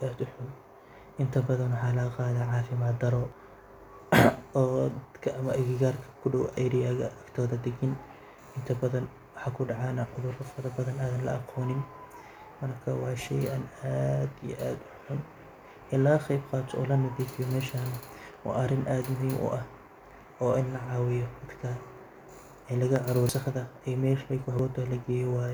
aad uxun inta badan waxaa laga qaada cafimaad daro oo dadka ama agagaarka ku dow agtooda dagan inta badan waxaa kudacaana cuduro fara badan aanan la aqoonin marka waa sheey aad iyo aad uxun in laga qeyb qaato oo lanadiifiyo meeshan waa arin aad muhiim u ah oo in lacaawiyo dadka oo laga aruuriyo wasaqda oo meesha aay ku haboon tahay lageeyo waye.